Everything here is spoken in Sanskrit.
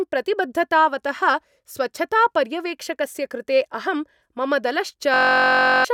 प्रतिबद्धतावतः स्वच्छतापर्यवेक्षकस्य कृते अहं, मम दलश्च प्राशंसत्।